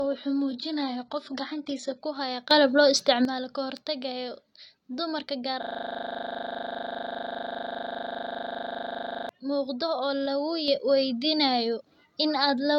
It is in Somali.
waxumujinaya, gof gacantisa kuxaya qalab loisticmalo kaxortaga ee dumarka, qaar mugdo oo laguweydinayo, in aad